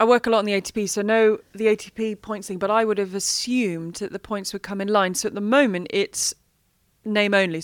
I work a lot on the ATP, so know the ATP points thing, but I would have assumed that the points would come in line. So at the moment, it's name only,